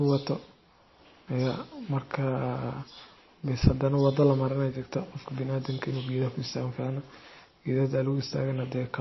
gacan ka geysata horumarinta dhaqaalaha iyo sugnaanta cunada. Intaa waxaa dheer, beeraleydu waxay la tacaalaan